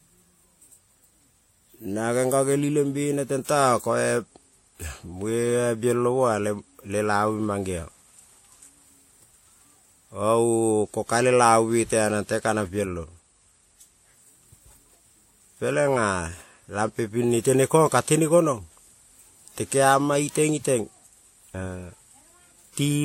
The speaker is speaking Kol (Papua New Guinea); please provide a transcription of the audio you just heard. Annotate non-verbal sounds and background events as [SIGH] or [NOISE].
naneno nel ilen, na bene tentoa ko mune gelomo le lelabu bing magene ou ko ka lelabu be te anan ten kanan pie lo mo gonon te ke ama iteng, iteng ke [HESITATION] time